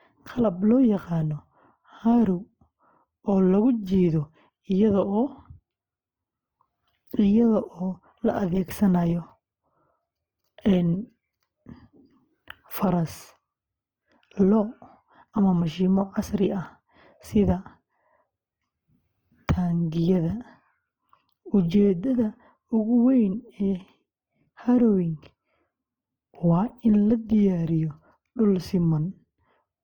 qalab loo yaqaan harrow oo lagu jiido iyadoo la adeegsanayo faras, lo', ama mishiinno casri ah sida taangiyada. Ujeedada ugu weyn ee harrowing waa in la diyaariyo dhul siman